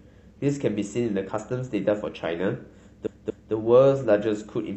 this can be seen the customs data for China the world's largest crude